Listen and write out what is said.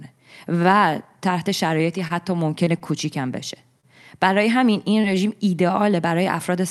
و تحت شرایطی حتی ممکنه کوچیکم بشه برای همین این رژیم ایدئاله برای افراد